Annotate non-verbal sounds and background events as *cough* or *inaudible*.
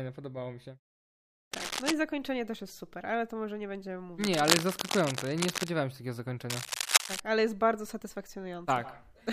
podobało mi się. Tak, no i zakończenie też jest super, ale to może nie będziemy mówić. Nie, ale zaskakujące. Ja nie spodziewałem się takiego zakończenia. Tak, ale jest bardzo satysfakcjonujący. Tak. *laughs*